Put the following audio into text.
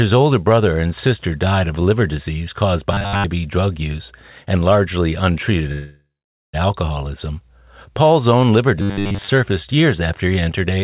his older brother and sister died of liver disease caused by IV drug use and largely untreated alcoholism, Paul's own liver disease surfaced years after he entered